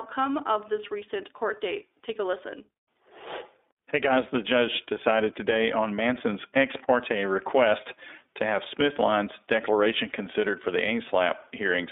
outcome of this recent court date. Take a listen. Hey guys, the judge decided today on Manson's ex parte request to have Smithline's declaration considered for the anti-SLAPP hearings.